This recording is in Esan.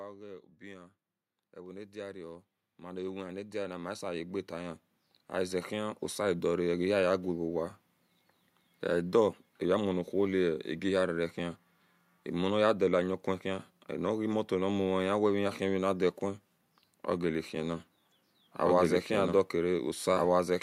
ogobehi oronadio maniuna adina masabo yegetahin azehin osiedora ewohiaga oge vowa agaedoo ayamu nohuwo agan rereni amona yadiale una furen anogemoter namurun eya eehiena dakune ogetahina ogazehio kidi osi